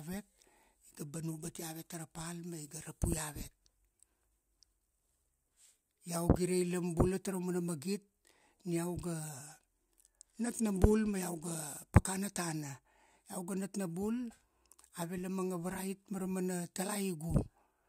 avet, iga banubat avet tara pal ma iga rapui avet. Iau girei lam bula taraumana magit ni iau ga nat na bul ma iau ga pakana tana. Iau ga nat na bul, ave la manga varait mara mana talaigu